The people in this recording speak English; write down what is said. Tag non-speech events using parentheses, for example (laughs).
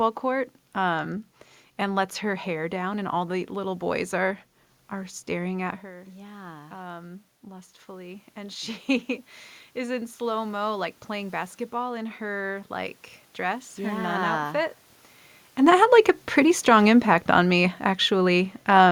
court, um, and lets her hair down, and all the little boys are are staring at her yeah um, lustfully and (laughs) she is in slow mo like playing basketball in her like dress her yeah. nun outfit and that had like a pretty strong impact on me actually um,